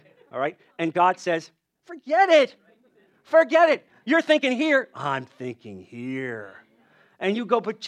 All right? And God says, Forget it. Forget it. You're thinking here, I'm thinking here. And you go, But